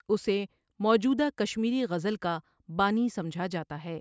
اسے موجودہ کشمیری غزل کا بانی سمجھا جاتا ہے ۔